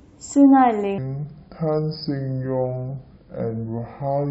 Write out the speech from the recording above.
Soon Ai Ling Tan Seng Yong and Rahayu